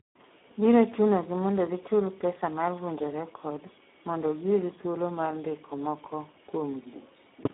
biro chunogi mondo gichul pesa mar vunjo rekod mondo giyud thuolo mar ndiko moko kuomgi